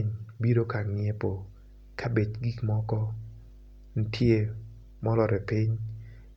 biro kang'iepo, kabech gik moko nitie molor piny